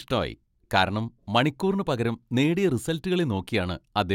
ഇഷ്ടായി, കാരണം മണിക്കൂറിന് പകരം നേടിയ റിസൽറ്റുകളെ നോക്കിയാണ്